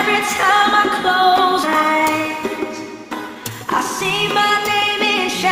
time I close eyes, I see my name in